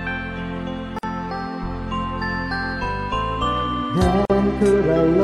Then could I